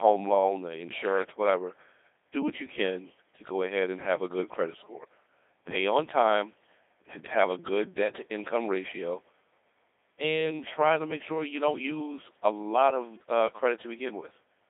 home loan, the insurance, whatever, do what you can to go ahead and have a good credit score. Pay on time, have a good debt to income ratio, and try to make sure you don't use a lot of uh, credit to begin with.